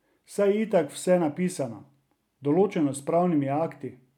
Saj je itak vse napisano, določeno s pravnimi akti...